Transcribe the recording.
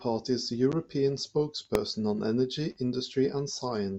Party's European spokesperson on Energy, Industry and Science.